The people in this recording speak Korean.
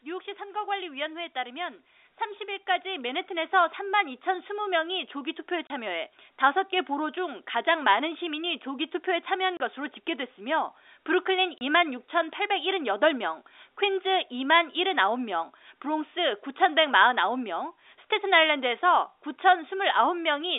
뉴욕시 선거관리위원회에 따르면 30일까지 맨해튼에서 3만 2,020명이 조기 투표에 참여해 5개 보로 중 가장 많은 시민이 조기 투표에 참여한 것으로 집계됐으며 브루클린 2만 6,878명, 퀸즈 2만 79명, 브롱스 9,149명, 스테튼 아일랜드에서 9,029명이